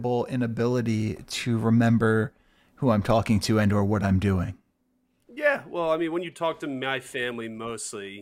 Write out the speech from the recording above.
inability to remember who I'm talking to and or what I'm doing. Yeah, well, I mean, when you talk to my family mostly,